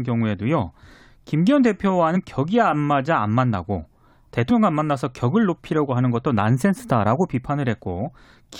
경우에도요. 김기현 대표와는 격이 안 맞아 안 만나고 대통령과 만나서 격을 높이려고 하는 것도 난센스다라고 비판을 했고